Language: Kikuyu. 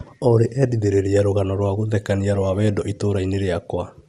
Olĩ endithĩrĩria rũgano rwa gũthekania rwa wendo itũra-inĩ rĩakwa.